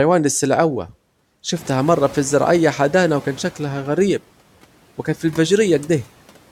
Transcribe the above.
حيوان السلوعة، شوفتها مرة في الزراعية حدانا وكان شكلها غريب، وكان في الفجرية اكده